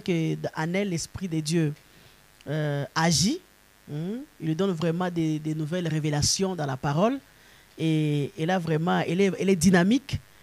que en elle, l'Esprit de Dieu euh, agit. Hein. Il lui donne vraiment des, nouvelles révélations dans la parole. Et, là, vraiment, elle est, dynamique.